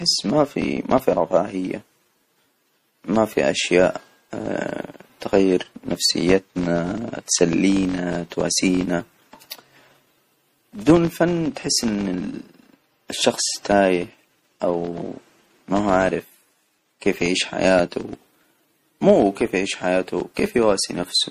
تحس ما في- ما في رفاهية. ما في أشياء تغير نفسيتنا، تسلينا تواسينا. بدون فن، تحسي أن الشخص تايه أو ما هو عارف كيف يعيش حياته مو كيف يعيش حياته، كيف يواسي نفسه،